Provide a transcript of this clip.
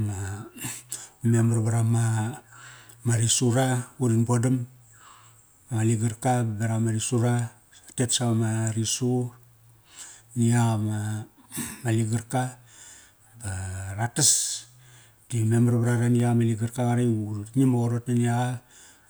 ma memar vra ma, ma risu ra, urin bodam ma ligarka baberak ama risura. Ratet savama risu ni yak ama ma ligarka. Ba ra tas di memar vra ra ni yak ama ligarka qarak i urik ngiam ma qarot naniaqa.